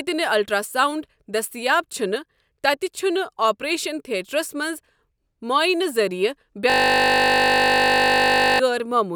ییٚتہِ نہٕ الٹرٛاساونٛڈ دٔستِیاب چھنہٕ، تتہِ چھ نہٕ آپریشن تھیٹرَس منٛز مُعٲینہٕ ذٔریعہٕ غٲر معموٗلی۔